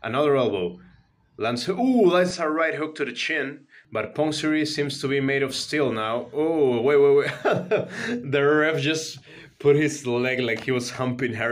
Another elbow. Lands, ooh, that's a right hook to the chin, but Pongsiri seems to be made of steel now. Oh, wait, wait, wait. the ref just put his leg like he was humping